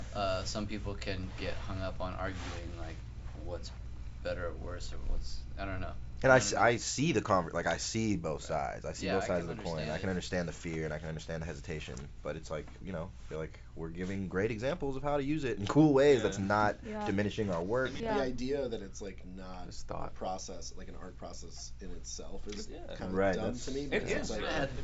uh, some people can get hung up on arguing like what's better or worse or what's I don't know and I, um, I see the convert like I see both sides. I see yeah, both sides of the coin. I can understand the fear and I can understand the hesitation, but it's like you know, feel like we're giving great examples of how to use it in cool ways. Yeah. That's not yeah. diminishing our work. The idea that it's like not it's a process, like an art process in itself, is kind of right. dumb to me. It is. Like,